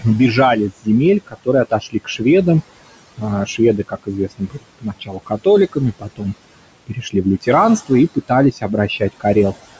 ну, бежали с земель, которые отошли к шведам. А, шведы, как известно, были поначалу католиками, потом перешли в лютеранство и пытались обращать карел –